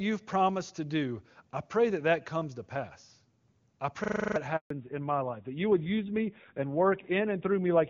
you've promised to do, I pray that that comes to pass. I pray that happens in my life, that you would use me and work in and through me like